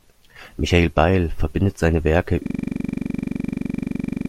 Michael Beil verbindet seine Werke über